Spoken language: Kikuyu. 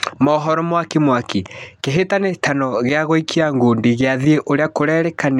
Mohoro mwakimwaki: Kĩhĩtahĩtano gĩa gũikia ngundi gĩa thĩ ũrĩa kũrekĩkire